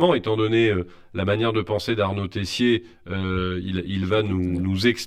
étant donné la manière de penser d'Arnaud Tessier, il, va mm. nous,